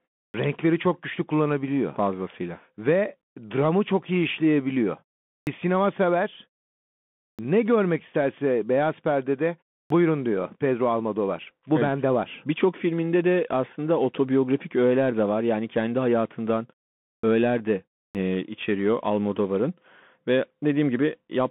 Renkleri çok güçlü kullanabiliyor. Fazlasıyla. Ve dramı çok iyi işleyebiliyor. Bir sinema sever ne görmek isterse beyaz perdede Buyurun diyor Pedro Almodovar. Bu evet. bende var. Birçok filminde de aslında otobiyografik öğeler de var. Yani kendi hayatından öğeler de e, içeriyor Almodovar'ın. Ve dediğim gibi yaptığı